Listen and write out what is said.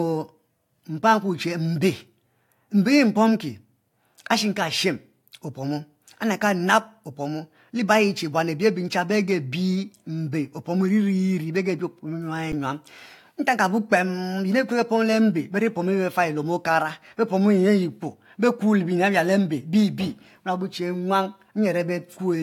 mpam be kuki mbe mbe yi mpok ashim ka shim opom anab kanab opomo liba ayi che buan abiye abe ncha be ge malo opomo mbe ri ri ri befebi opomo nyuam nyuam nyuam atan kabo kpem nyin ayi ni opomo le mbe beri opm befali luom okara bepomo nyin ayi kpoo bekuo binyin abia bibi nrua bo che nwang nyi are be kuo oi